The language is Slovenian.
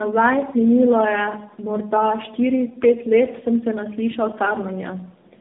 nazaj, minilo je morda štiri, pet let, sem se naslišal tarnanja.